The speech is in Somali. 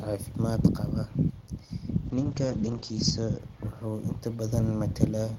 cafimad qaba, ninka dankisa wuxu inta badhan matala